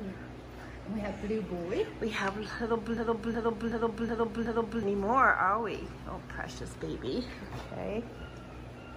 We have blue boy. We have little blue anymore, are we? Oh, precious baby. Okay